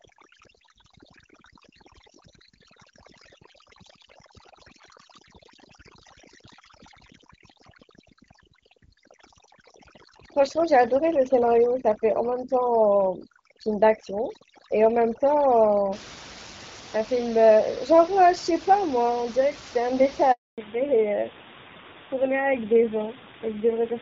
Franchement, j'ai adoré le scénario. Ça fait en même temps euh, film d'action et en même temps euh, un film, euh, genre, euh, je sais pas moi, on dirait que c'était un dessin animé euh, tourné avec des gens, avec des vrais